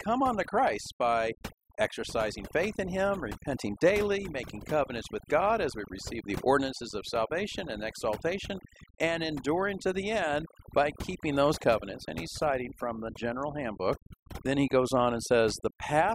come unto Christ by exercising faith in Him, repenting daily, making covenants with God as we receive the ordinances of salvation and exaltation, and enduring to the end by keeping those covenants. And he's citing from the general handbook. Then he goes on and says, The path